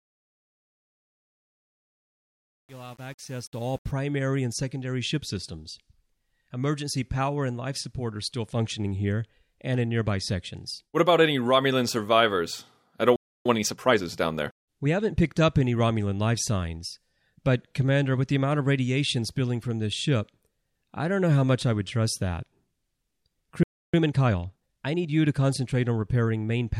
here in the engineering section. You'll have access to all primary and secondary ship systems. Emergency power and life support are still functioning here and in nearby sections. What about any Romulan survivors? I don't want any surprises down there. We haven't picked up any Romulan life signs, but, Commander, with the amount of radiation spilling from this ship, I don't know how much I would trust that. Crewman Kyle, I need you to concentrate on repairing main